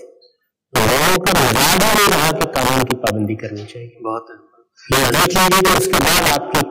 تھی تو لوگوں کا مزاج ہی نہیں رہا کہ قانون کی پابندی کرنی چاہیے بہت ہے یہ دیکھ لیجئے کہ اس کے بعد آپ کی